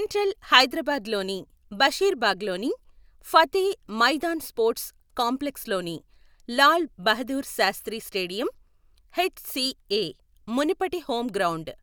Central హైదరాబాద్లోని బషీర్బాగ్లోని Fateh Maidan sports కాంప్లెక్స్లోని లాల్ బహదూర్ శాస్త్రి స్టేడియం హెచ్సిఏ మునుపటి హోమ్ గ్రౌండ్.